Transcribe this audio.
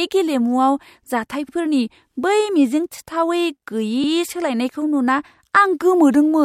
गेलेमुआव जाथायफोरनि बै मिजिंथिथावै गैयै सोलायनायखौ नुना आं गोमोदोंमोन!